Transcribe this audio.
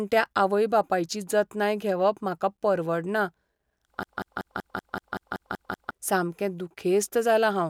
आवय बापायची जतनाय घेवप म्हाका परवडना सामकें दुखेस्त जालां हांव.